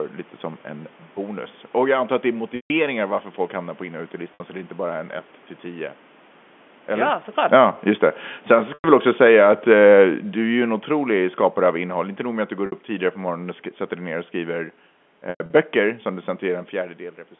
lite som en bonus. Och jag antar att det är motiveringar varför folk hamnar på in och utelistan, så det är inte bara en 1-10. Eller? Ja, såklart. Ja, just det. Sen så ska jag väl också säga att eh, du är ju en otrolig skapare av innehåll. Inte nog med att du går upp tidigare på morgonen och sätter dig ner och skriver eh, böcker som du sen till en fjärdedel